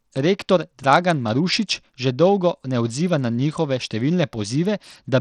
rektor Dragan Marušič že dolgo ne odziva na njihove številne pozive, da